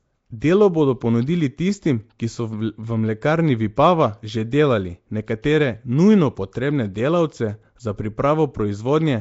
Delo bodo ponudili tistim, ki so v mlekarni Vipava že delali, nekatere nujno potrebne delavce za pripravo proizvodnje